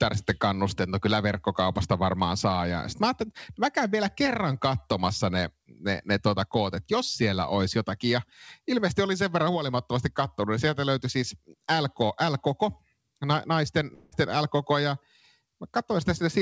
sitten kannusti, että no kyllä verkkokaupasta varmaan saa. Ja sitten mä ajattelin, että mä käyn vielä kerran katsomassa ne, ne, ne tuota koot, että jos siellä olisi jotakin. Ja ilmeisesti oli sen verran huolimattomasti katsonut, niin sieltä löytyi siis LK, LKK, na, naisten, naisten LKK ja mä katsoin sitä sille